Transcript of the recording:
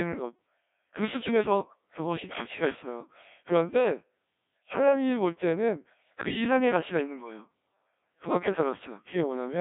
것. 그 수준에서 그것이 가치가 있어요. 그런데 하나님이 볼 때는 그 이상의 가치가 있는 거예요. 그걸 깨달았어요. 그게 뭐냐면